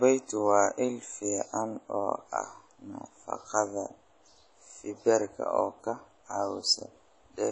Kabaytu waa il fiican oo ah nafaqada fiberka oo ka caawisa